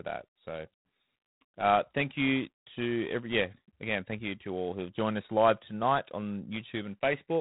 that. So uh, thank you to every, yeah, again, thank you to all who have joined us live tonight on YouTube and Facebook.